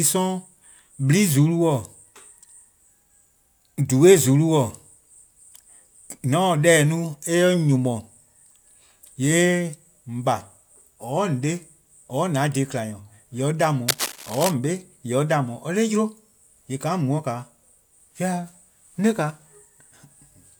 'sororn', :blii' :zulu-:, :dhui' :zulu-:. :mor :on taa deh no :mor eh 'nyi 'yi-dih, :yee' :on :baa', :on 'de, :or an :dhih :kma-nyor: :yee' or 'da :on 'weh, :oe :on 'be :yee' or 'da :on 'weh 'or 'da 'yle, :yee' :ka :on mu 'o 'de or 'da, 'on 'dae: